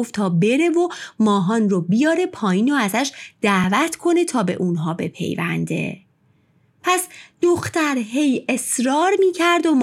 گفت تا بره و ماهان رو بیاره پایین و ازش دعوت کنه تا به اونها بپیونده پس دختر هی اصرار کرد و